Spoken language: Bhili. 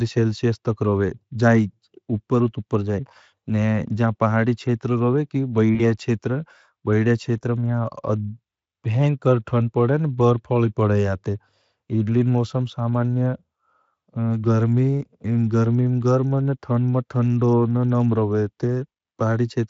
यहाँ पहाड़ी छेतर रोवे, बैड्या छेतर रोवे बैड्या छेतर जर्हाँ अस्थाक रोवेते, बैड्या छेतर